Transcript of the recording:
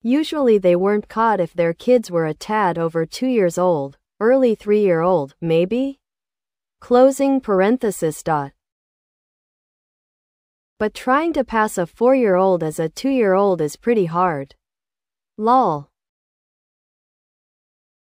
Usually they weren't caught if their kids were a tad over two years old, early three-year-old, maybe? Closing parenthesis dot. But trying to pass a four-year-old as a two-year-old is pretty hard. Lol.